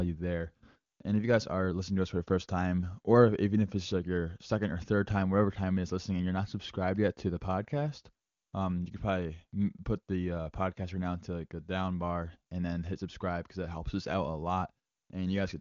you there. And if you guys are listening to us for the first time, or even if it's like your second or third time, wherever time is listening, and you're not subscribed yet to the podcast, um, you could probably put the uh, podcast right now into like a down bar and then hit subscribe because that helps us out a lot. And you guys get